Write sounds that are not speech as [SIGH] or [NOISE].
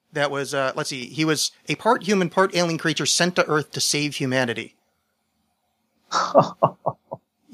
that was uh, let's see, he was a part human, part alien creature sent to Earth to save humanity. [LAUGHS]